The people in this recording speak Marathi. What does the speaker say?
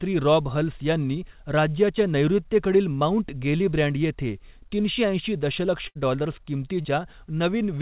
रॉब हल्स यांनी राज्याच्या नैऋत्येकडील माउंट गेलिब्रँड येथे तीनशे ऐंशी दशलक्ष डॉलर्स किंमतीच्या नवीन